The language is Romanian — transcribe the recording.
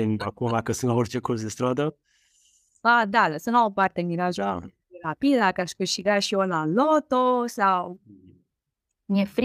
acum dacă sunt la orice curs de stradă. A, da, da, lăsăm la o parte mirajul da. rapid, dacă aș câștiga și eu la loto sau mm mi-e